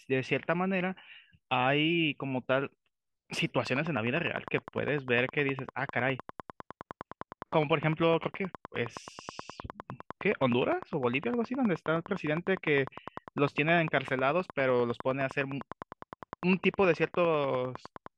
de cierta manera, hay como tal situaciones en la vida real que puedes ver que dices, ah, caray. Como por ejemplo, creo que es, ¿qué? Honduras o Bolivia, algo así, donde está el presidente que los tiene encarcelados, pero los pone a hacer un, un tipo de ciertos,